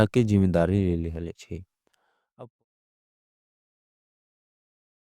के जिमेंदारे लेले हले जे अब अगस्त में भारत